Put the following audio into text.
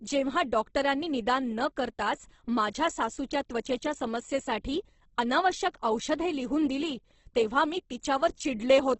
जेव्हा डॉक्टरांनी निदान न करताच माझ्या सासूच्या त्वचेच्या समस्येसाठी अनावश्यक औषधे लिहून दिली तेव्हा मी तिच्यावर चिडले